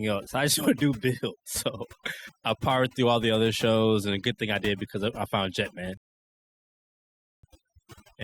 else. I just want to do build. So I powered through all the other shows, and a good thing I did because I found Jetman